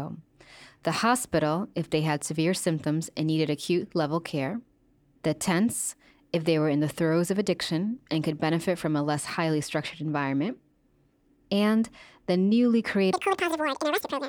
go the hospital if they had severe symptoms and needed acute level care, the tents if they were in the throes of addiction and could benefit from a less highly structured environment, and the newly created COVID positive ward in our respite program